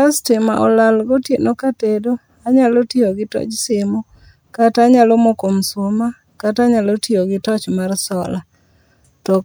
stima olal gotieno katedo anyalo tiyo gi toj simu kata anyalo moko msuma kata anyalo tiyo gi toch mar sola. To